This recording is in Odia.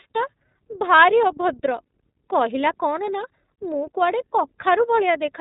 ଭାରି ଅଭଦ୍ର । କହିଲା କ'ଣ ନା ମୁଁ କୁଆଡ଼େ କଖାରୁ ଭଳିଆ